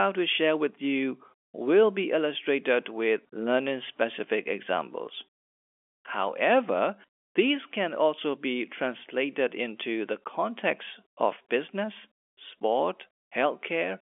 to share with you will be illustrated with learning specific examples. However, these can also be translated into the context of business, sport, healthcare,